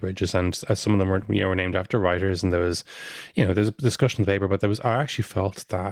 bridges, and some of them were, you know, were named after writers. And there was, you know, there's a discussion in the paper, but there was, I actually felt that